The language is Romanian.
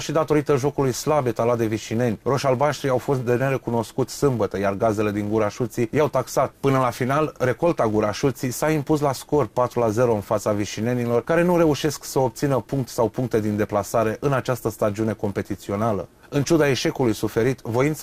și datorită jocului slab etalat de vișineni. Roșalbaștrii au fost de nerecunoscut sâmbătă, iar gazdele din Șuții i-au taxat. Până la final, Recolta Gurașuții s-a impus la scor 4-0 în fața vișinenilor care nu reușesc să obțină punct sau puncte din deplasare în această stagiune competițională. În ciuda eșecului suferit, Voința